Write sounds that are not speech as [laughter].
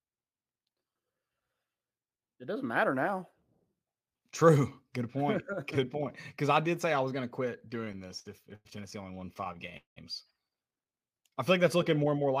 It doesn't matter now. True. Good point. [laughs] Good point. Because I did say I was going to quit doing this if, if Tennessee only won five games. I feel like that's looking more and more